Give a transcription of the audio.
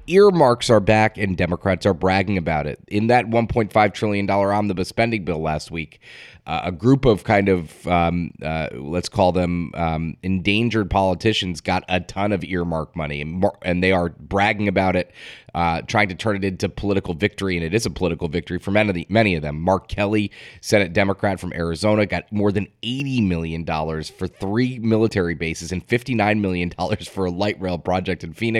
earmarks are back, and Democrats are bragging about it. In that $1.5 trillion omnibus spending bill last week, uh, a group of kind of, um, uh, let's call them um, endangered politicians, got a ton of earmark money, and, and they are bragging about it, uh, trying to turn it into political victory. And it is a political victory for many of, the, many of them. Mark Kelly, Senate Democrat from Arizona, got more than $80 million for three military bases and $59 million for a light rail project in Phoenix